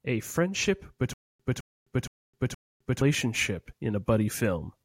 A friendship between relationship in a buddy film.